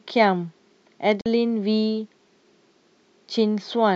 Khiam Adelene Wee Chin Suan